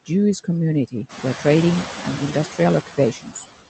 Jewish community were trading and industrial occupations.